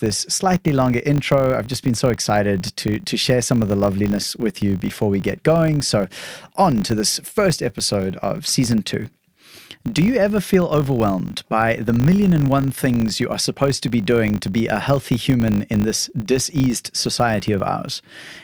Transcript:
this slightly longer intro. I've just been so excited to, to share some of the loveliness with you before we get going. So, on to this first episode of season two. Do you ever feel overwhelmed by the million and one things you are supposed to be doing to be a healthy human in this diseased society of ours?